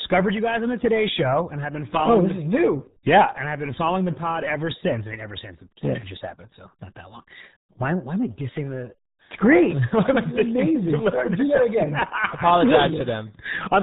discovered you guys on the Today Show and have been oh, following. Oh, this the, is new. Yeah, and I've been following the pod ever since. I mean, ever since the yeah. just happened, so it's not that long. Why, why am I dissing the it's great. this is amazing. Start, do that again. Apologize to them. I'm,